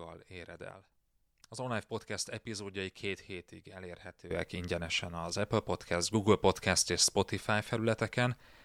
éred el. Az online podcast epizódjai két hétig elérhetőek ingyenesen az Apple Podcast, Google Podcast és Spotify felületeken,